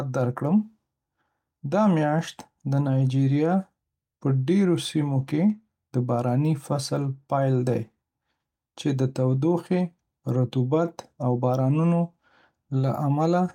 درکړم. دا میاشت د نایجریا په ډېرو سیمو کې د باراني فصل پیل دی، چې د تودوخې، رطوبت او بارانونو له امله